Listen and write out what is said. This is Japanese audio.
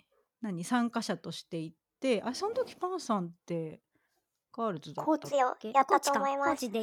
何参加者として行ってあその時パンさんってガールズだったっけコーチをやったと思いますコーチで